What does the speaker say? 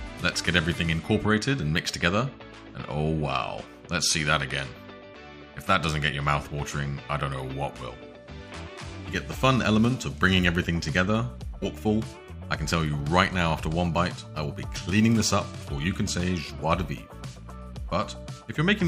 Let's get everything incorporated and mixed together, and oh wow, let's see that again. If that doesn't get your mouth watering, I don't know what will. You get the fun element of bringing everything together, forkful, I can tell you right now after one bite, I will be cleaning this up before you can say joie de vivre. But if you're making